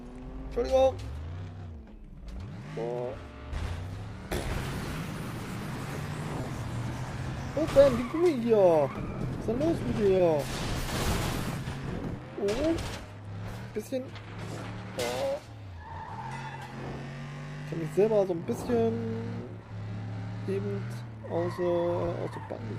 Entschuldigung. So. Was denn? Gib mir hier. Was ist denn los mit dir? Oh. Bisschen. Boah. Ich habe mich selber so ein bisschen eben aus, äh, aus der Bahn